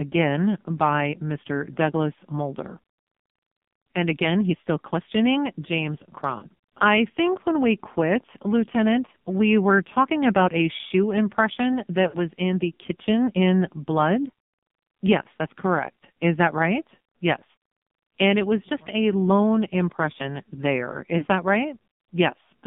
again by Mr. Douglas Mulder. And again, he's still questioning James Cron. I think when we quit, Lieutenant, we were talking about a shoe impression that was in the kitchen in blood. Yes, that's correct. Is that right? Yes. And it was just a lone impression there. Is that right? Yes.